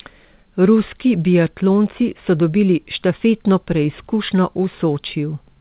Ruski biatlonci so dobili štafetno preizkušnjo v Sočiju.